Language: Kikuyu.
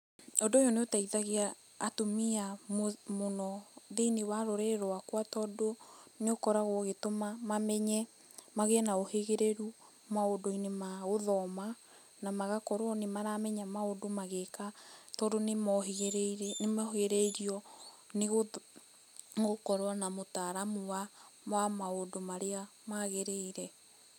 Ũndũ ũyũ nĩuteithagia atumia mũno mũno thĩinĩ wa rũrĩrĩ rũakwa tondũ nĩũkoragwo ũgĩtũma mamenye ,magĩe na ũgĩrĩru maũndũ ma gũthoma na magakorwa nĩmaramenya maũndũ magĩka ,tondũ nĩmogĩrĩrĩo nĩgũkorwo na ũtaramu wa maũndũ marĩa magĩrĩire .